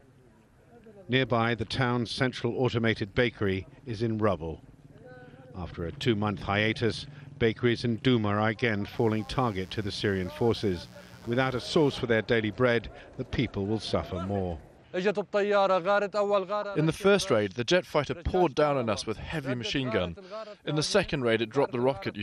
Nearby, the town's central automated bakery is in rubble. After a two month hiatus, bakeries in Douma are again falling target to the Syrian forces. Without a source for their daily bread, the people will suffer more. In the first raid, the jet fighter poured down on us with heavy machine gun. In the second raid, it dropped the rocket you